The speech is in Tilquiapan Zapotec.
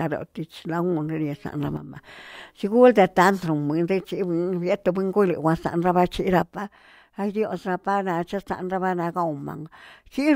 tadoꞌkich umungueridsaꞌa anamammaꞌ. shigodeꞌtantnoꞌt buinzeꞌcheduꞌunj ertobenguleꞌ waꞌansanrabarechirapaꞌ ay diosaꞌa banaꞌchoꞌo zanbararnaꞌgaoman